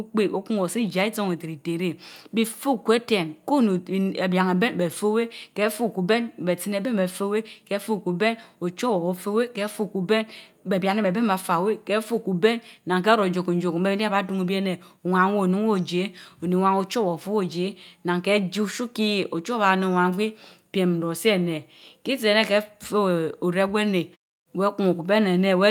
Okeikee omunasi já isan iti rite reh bi Fu ukwe tén ko oni, bé blan ebén béh fue wéh keh Fue utawe bien, betsin ebin be que weh, he tue ukwe aln ochowor o fue weh, ke fue bén, be bianime bugwen eba fá well, keh the ukben bénmatca ro dokun Joscan, bt ni aba tun obierané avan onun wéh ole je Owan Ochowor weh Ojie. nnan keh ti ushu kis, Ochowor Obad man emch Owan gwi piem to si eneh ki si ench weh a fue orengwen neh, wén kun ukwe ben and wa